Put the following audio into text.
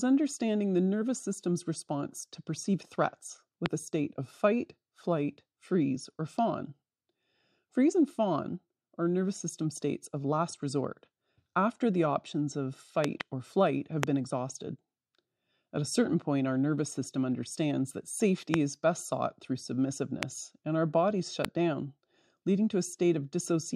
understanding the nervous system's response to perceived threats with a state of fight, flight, freeze, or fawn. Freeze and fawn are nervous system states of last resort after the options of fight or flight have been exhausted. At a certain point, our nervous system understands that safety is best sought through submissiveness, and our bodies shut down leading to a state of